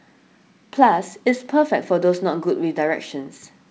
plus it's perfect for those not good with directions